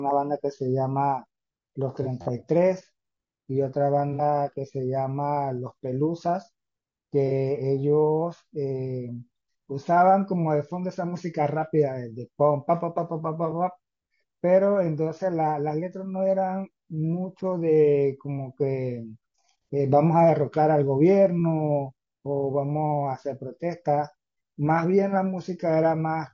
una banda que se llama Los 33 y tres y otra banda que se llama Los Pelusas, que ellos eh, usaban como de fondo esa música rápida de, de punk, pa, pa, pa, pa, pa, pa, pa, pero entonces la- las letras no eran mucho de como que eh, vamos a derrocar al gobierno o vamos a hacer protestas. Más bien la música era más